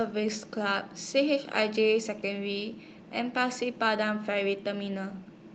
Service Club C H I J Secondary and Pasir Ferry Terminal